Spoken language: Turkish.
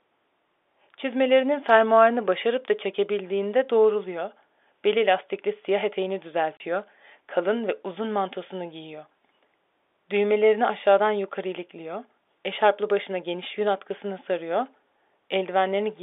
Çizmelerinin fermuarını başarıp da çekebildiğinde doğruluyor. Beli lastikli siyah eteğini düzeltiyor. Kalın ve uzun mantosunu giyiyor. Düğmelerini aşağıdan yukarı ilikliyor. Eşarplı başına geniş yün atkısını sarıyor. Eldivenlerini